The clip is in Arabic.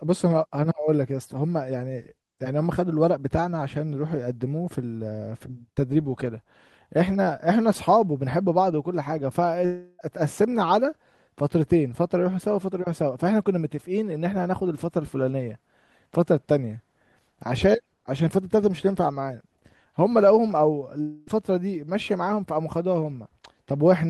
بص انا انا هقول لك يا اسطى هم يعني يعني هم خدوا الورق بتاعنا عشان يروحوا يقدموه في ال- في التدريب وكده احنا احنا اصحاب وبنحب بعض وكل حاجه فاتقسمنا على فترتين فتره يروحوا سوا فتره يروحوا سوا فاحنا كنا متفقين ان احنا هناخد الفتره الفلانيه الفتره التانيه عشان عشان الفتره التالته مش هتنفع معانا هم لقوهم او الفتره دي ماشيه معاهم فقاموا خدوها هم طب واحنا